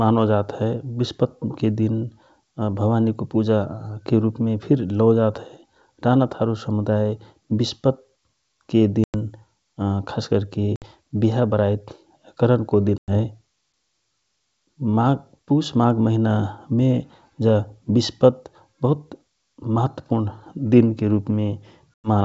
मानो जात हए, विस्पतके दिन भवानिको पुजाके रूपमे फिर लौ जात हए रानाथारू समुदाय विस्पतके दिन खास करके विहा बराइत करनको दिन हए । पुस माघ महिना मे जा विस्पत बहुत महत्वपुर्ण दिनके रूपमे